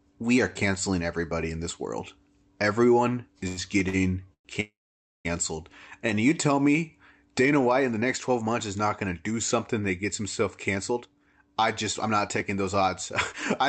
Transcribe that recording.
We are canceling everybody in this world. Everyone is getting canceled. And you tell me Dana White in the next 12 months is not going to do something that gets himself canceled. I just, I'm not taking those odds. I